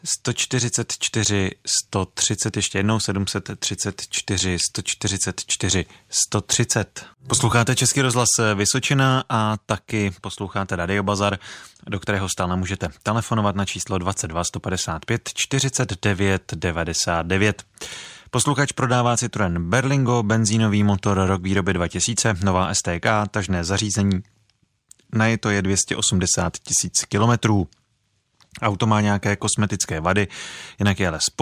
144, 130, ještě jednou 734, 144, 130. Posloucháte Český rozhlas Vysočina a taky posloucháte Radio Bazar, do kterého stále můžete telefonovat na číslo 22 155 49 99. Posluchač prodává Citroen Berlingo, benzínový motor rok výroby 2000, nová STK, tažné zařízení. Na je to je 280 tisíc kilometrů. Auto má nějaké kosmetické vady, jinak je ale